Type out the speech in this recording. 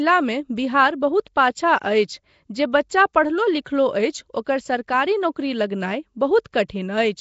मामिलामे बिहार बहुत पाछा अछि, जे बच्चा पढ़लो लिखलो अछि ओकर सरकारी नौकरी लगनाय बहुत कठिन अछि।